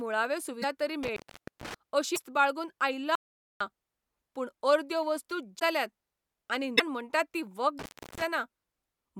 मुळाव्यो सुविधा तरी अशी आस्त बाळगून आयिल्लों पूण अर्द्यो वस्तू जाल्यात, आनी म्हणटात ती वखदाक दिसना.